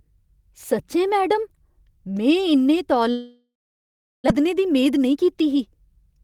सच्चें, मैडम! में इन्ने तौले बधने दी मेद नेईं कीती ही!